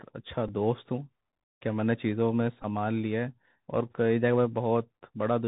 अच्छा दोस्त हूँ क्या मैंने चीज़ों में संभाल लिया है और कई जगह पे बहुत बड़ा